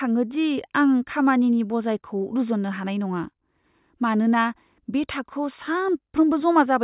दि आं खामानिनि बजायखौ रुजुननो हानाय नङा, मानोना बे थाखोआव सानफ्रोमबो जमा जाबाय